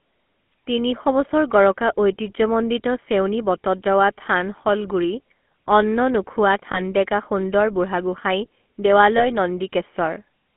তিনিশ বছৰ গৰকা ঐতিহ্যমণ্ডিত চেউনী বটদ্ৰৱা থানশলগুৰি অন্ননোখোৱা থানডেকা সুন্দৰ বুঢ়াগোসাঁই দেৱালয় নন্দিকেশ্বৰ